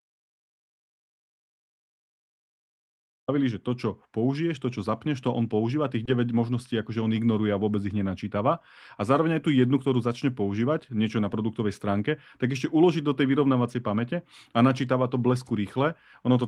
bavili, že to, čo použiješ, to, čo zapneš, to on používa, tých 9 možností akože on ignoruje a vôbec ich nenačítava. A zároveň aj tú jednu, ktorú začne používať, niečo na produktovej stránke, tak ešte uložiť do tej vyrovnávacej pamäte a načítava to blesku rýchle. Ono to